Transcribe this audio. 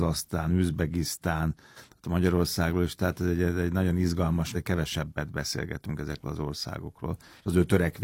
Kazasztán, Üzbegisztán, Magyarországról is, tehát ez egy, ez egy nagyon izgalmas azért kevesebbet beszélgetünk ezekről az országokról, az ő